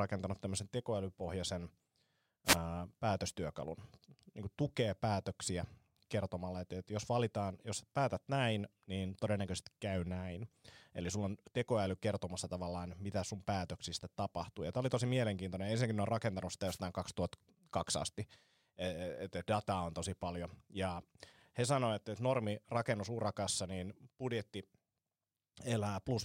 rakentanut tämmöisen tekoälypohjaisen ää, päätöstyökalun, niin kuin tukee päätöksiä kertomalla, että, että jos valitaan, jos päätät näin, niin todennäköisesti käy näin. Eli sulla on tekoäly kertomassa tavallaan, mitä sun päätöksistä tapahtuu. Ja tämä oli tosi mielenkiintoinen. Ensinnäkin on rakentanut sitä jostain 2002 asti, e, e, että dataa on tosi paljon. Ja he sanoivat, että normi rakennusurakassa niin budjetti elää plus